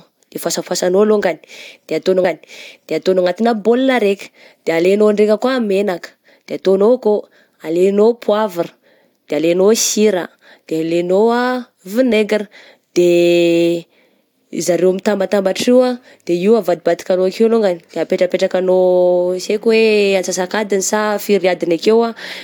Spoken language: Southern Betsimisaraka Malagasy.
de vasavasanao longany, de ataonao anatigna bôl raika, de alainao draika koa menaka de ataonao akao, alaonao poavra, de alainao i sira, de aleinao ah vinaigra, de izareo mitambatambatra io ah, de io avadibadikanao akeo longany de apetrapetrakanao sy aiko hoe asas'akadigny sary firy adiny akeo ah,